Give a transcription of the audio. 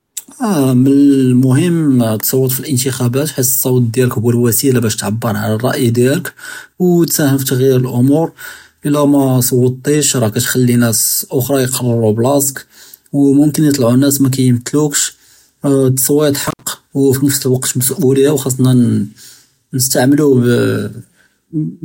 אה מַאלְמֻהִים תְּצוּת פִּלְאִנְתֵחַאבַּאת חֵית צְוּת דִיַאלֶך הוּא וַסִילַה בַּאש תְּעַבֵּר עַלַא רַאיוֹך וּתְשַׂהֵם פִּתְּגְ'יִיר לְאָמּוּר אִלָא מָא צְוּתִיש רַאח כּתְחַלִּי נַאס אֻכְּרַא יְקַרְרוּ פִּבְּלַאסְתֶּך וּמוּמְכִּין יְטַלְעוּ נַאס מַאקִימְתְלּוּכֵּש אֶת־תַּצְוִית חַקּ וּפִנְנַפְס לְוַקְת מַסְּאוּלִיַּה וְחַאסְנַא נִסְתַעְמְלּוּה